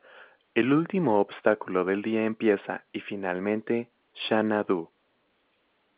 El último obstáculo del día empieza, y finalmente Xanadu.